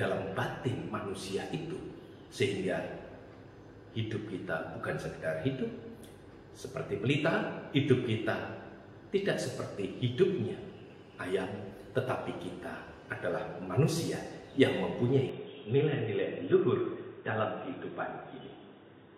dalam batin manusia itu sehingga hidup kita bukan sekedar hidup seperti pelita, hidup kita tidak seperti hidupnya ayam, tetapi kita adalah manusia yang mempunyai nilai-nilai luhur dalam kehidupan ini.